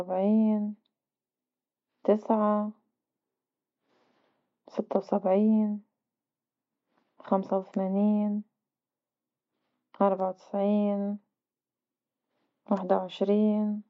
وأربعين، تسعة، ستة وسبعين، خمسة وثمانين، أربعة وتسعين، واحدة وعشرين،